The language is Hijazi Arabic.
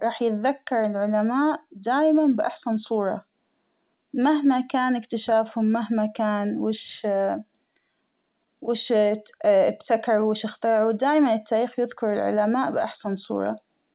راح يتذكر العلماء دائًما بأحسن صورة ، مهما كان إكتشافهم مهما كان وش وش ت - وش أبتكروا وش أخترعوا ، دايماً التاريخ يذكر العلماء بأحسن صورة